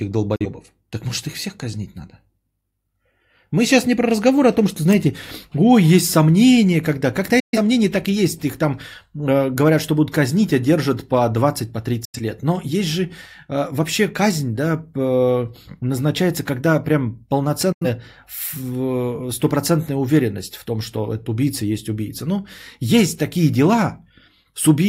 этих долбоебов. Так может их всех казнить надо? Мы сейчас не про разговор о том, что, знаете, ой, есть сомнения, когда. Когда сомнения, так и есть. Их там э, говорят, что будут казнить, а держат по 20, по 30 лет. Но есть же э, вообще казнь, да, э, назначается, когда прям полноценная э, стопроцентная уверенность в том, что это убийца есть убийца. Ну, есть такие дела, с